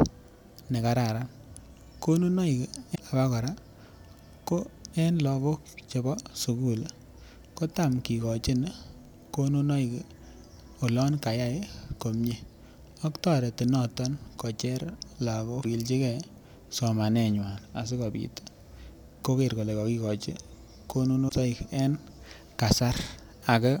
nekararan konunoik alak kora ko en lakok chebo sukul ko tam kekochin konunoik olin kayai komie ak toreti noton kocher lakok kokilchikei eng somaneng'wany asikobit koker kole kakikochi konunotoik en kasar age